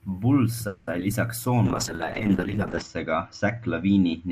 Bulls sai lisaks soomlasele enda ridadesse ka Zach Lavine'i